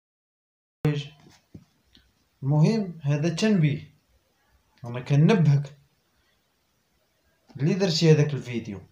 الحوايج المهم هذا تنبيه انا كنبهك اللي درتي هذاك الفيديو